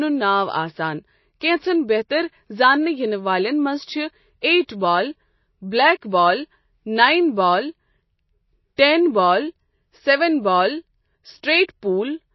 ناو آسان، كینژن بہتر زاننہٕ یِنہٕ والین مَنٛز چھِ eight ball, black ball, nine ball, ten ball, seven ball, straight pool,